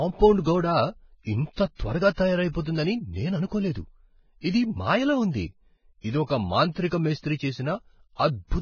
Compound గోడ ఇంత త్వరగా తయారైపోతుందని నేను అనుకోలేదు. ఇది మాయలా ఉంది! ఇది ఒక మాంత్రిక మేస్త్రీ చేసిన అద్భుతమైన